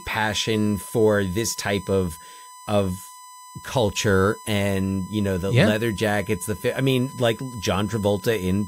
passion for this type of of culture and you know the yeah. leather jackets the i mean like john travolta in